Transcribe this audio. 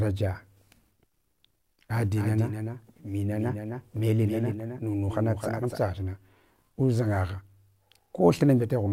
daraja adina na minana, mehinana, nunu hana tsagha neb tsaghach na, udʒangagh kothina mbete